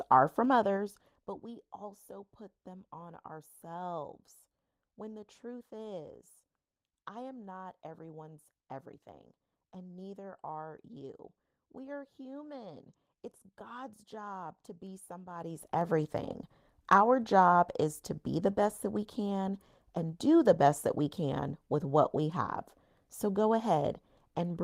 are from others, but we also put them on ourselves. When the truth is, I am not everyone's everything, and neither are you. We are human. It's God's job to be somebody's everything. Our job is to be the best that we can and do the best that we can with what we have. So go ahead and